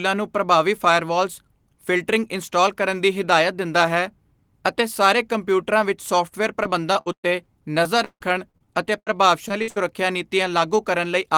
ਨੂੰ ਪ੍ਰਭਾਵੀ firewalls, filtering install ਕਰਨ ਦੀ ਹਦਾਇਤ ਦਿੰਦਾ ਹੈ ਅਤੇ ਸਾਰੇ ਕੰਪਿਊਟਰਾਂ ਵਿੱਚ ਸਾਫ਼ਟਵੇਅਰ ਪ੍ਰਬੰਧਾਂ ਉੱਤੇ ਨਜ਼ਰ ਰੱਖਣ ਅਤੇ ਪ੍ਰਭਾਵਸ਼ਾਲੀ ਸੁਰੱਖਿਆ ਨੀਤੀਆਂ ਲਾਗੂ ਕਰਨ ਲਈ